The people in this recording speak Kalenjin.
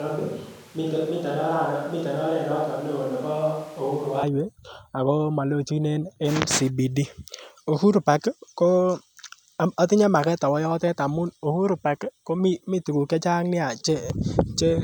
Nairobi miten oret noton neoo nebo Uhuru highway ako malochin ak Central Business District Uhuru park ko otinye maket awo yotet amun Uhuru park komii tuguk chechang Nia che